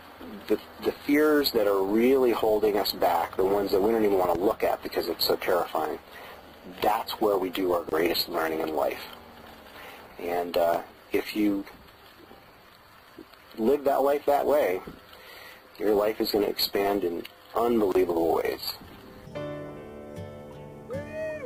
the, the fears that are really holding us back, the ones that we don't even want to look at because it's so terrifying, that's where we do our greatest learning in life. And uh, if you live that life that way, your life is going to expand in unbelievable ways. Wait